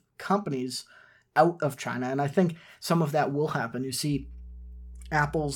companies out of China, and I think some of that will happen. You see, Apple's